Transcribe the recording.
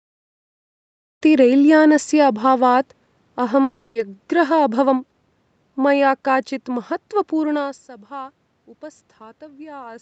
अमृतसरनगरं प्रति रैल्यानस्य अभावात् अहं व्यग्रः अभवम्, मया काचित् महत्त्वपूर्णा सभा उपस्थातव्या